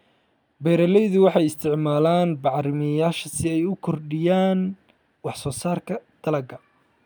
Beeraleydu waxay isticmaalaan bacrimiyeyaasha si ay u kordhiyaan wax soo saarka dalagga.